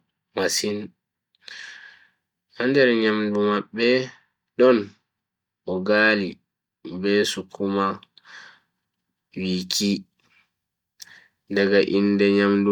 masin, ha nder nyamdu mabbe don, ugali be sukuma wiki. Daga inde nyamdu